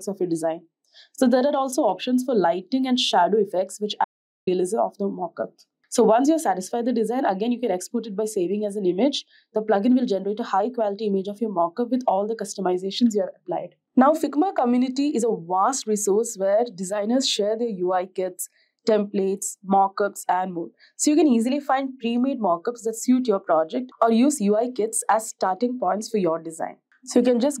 of your design. So there are also options for lighting and shadow effects which realism of the mockup. So once you're satisfied with the design, again, you can export it by saving as an image. The plugin will generate a high quality image of your mockup with all the customizations you have applied. Now, Figma community is a vast resource where designers share their UI kits, templates, mockups, and more. So you can easily find pre-made mockups that suit your project or use UI kits as starting points for your design. So you can just